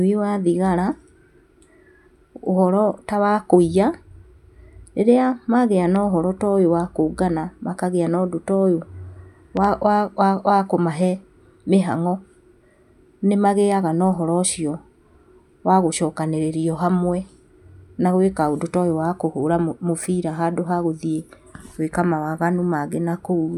wa thigara, ũhoro ta wa kũiya. Rĩrĩa magĩa na ũhoro ta ũyũ wa kũngana makagĩa na ũndũ ta ũyũ wa kũmahe mĩhang'o nĩ magĩaga na ũhoro ũcio wa gũcokanĩrĩrio hamwe na gwĩka ũndũ ta ũyũ wa kũhũra mũbira handũ ha gũthiĩ gwĩka mawaganu mangĩ nakũu